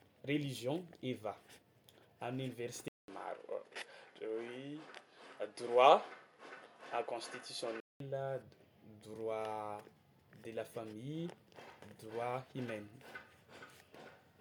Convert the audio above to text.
religion EVA; amin'ny université izy maro a- ohatra hoe i: droit a constitutionnel, droit de la famille, droit humaine.